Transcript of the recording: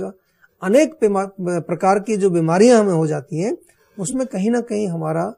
अनेक प्रकार की जो बीमारियाँ हमें हो जाती हैं उसमें कहीं ना कहीं हमारा